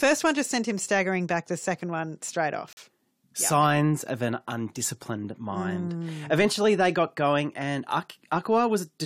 first one just sent him staggering back. The second one straight off. Signs of an undisciplined mind. Mm. Eventually, they got going, and Ak- was